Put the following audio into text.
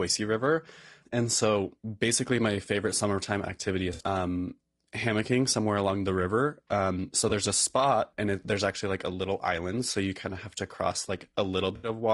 boise river and so basically my favorite summertime activity is um, hammocking somewhere along the river. Um, so there's a spot, and it, there's actually like a little island. So you kind of have to cross like a little bit of